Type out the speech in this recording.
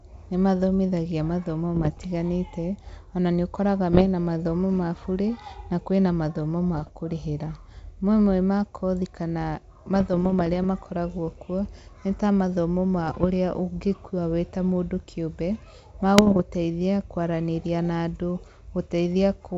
nĩ mathomithagia mathomo matiganĩte. Ona nĩ ũkoraga mena mathomo ma bure, na kwĩna mathomo ma kũrĩhĩra. Mamwe ma kothi kana mathomo marĩa makoragwo kuo, nĩ ta mathomo ma ũrĩa ũngĩĩkuua wĩta mũndũ kĩũmbe, magũgũteithia kwaranĩria na andũ, gũteithia